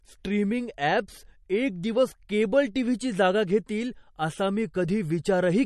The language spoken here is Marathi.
स्ट्रीमिंग अॅप्स एक दिवस केबल टीव्हीची जागा घेतील असा मी कधी विचारही